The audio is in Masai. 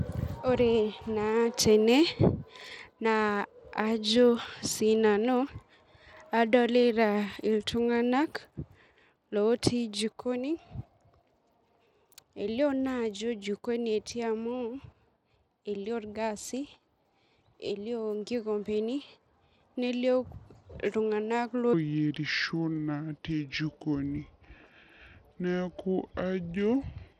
Ore naa tene, naa ajo sinanu, adolita iltung'anak lotii jikoni, elio naa ajo jikoni etii amu, elio irgaasi, elio inkikompeni, nelio iltung'anak loyierisho naa te jikoni. Neeku ajo,